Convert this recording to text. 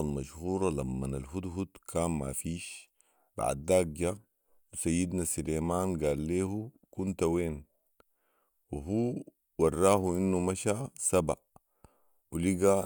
المشهوره لمن الهدهد كان مافيش بعداك جا و سيدنا سليمان قال ليهو كنت وين وهو وراه انه مشا سباء ولقا